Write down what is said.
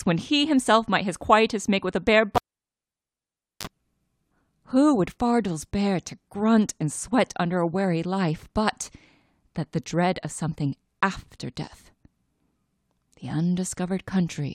when he himself might his quietus make with a bare Who would fardels bear to grunt and sweat under a weary life, but that the dread of something after death the undiscovered country